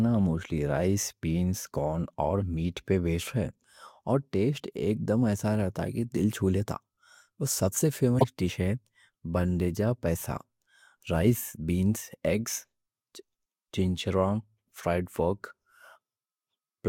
کھانا موسٹلی رائس، بینز، کارن اور میٹ پہ بیس ہے، اور ٹیسٹ ایکدم ایسا رہتا ہے کہ دل چھو لیتا ہے۔ وہ سب سے فیمس ڈِش بانڈیجا پایسا: رائس، بینز، ایگز، چِچَرون، فرائیڈ پورک،